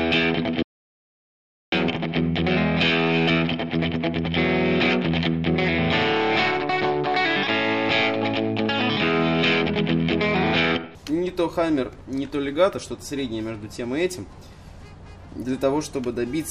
Не то хаммер, не то легато, что-то среднее между тем и этим для того, чтобы добиться